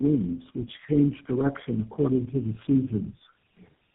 winds which change direction according to the seasons.